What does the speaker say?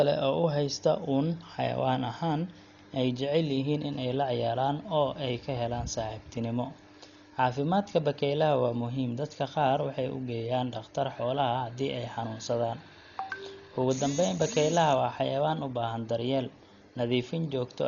kale oo u haysta uun xayawaan ahaan, ay jecel yihiin in ay la ciyaaraan oo ay ka helaan saaxiibtinimo. Caafimaadka bakaylaha waa muhiim dadka qaar waxay u geeyaan dhakhtar xoolaha haddii ay xanuunsadaan. Ugu dambeyn, bakaylaha waa xayawaan u baahan daryeel, nadiifin joogto